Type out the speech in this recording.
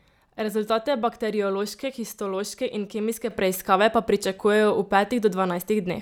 Rezultate bakteriološke, histološke in kemijske preiskave pa pričakujejo v petih do dvanajstih dneh.